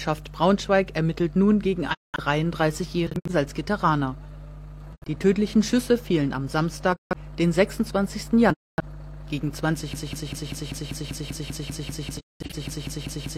Braunschweig ermittelt nun gegen einen 33-jährigen Salzgitteraner. Die tödlichen Schüsse fielen am Samstag, den 26. Januar. Gegen 20.35 regungslose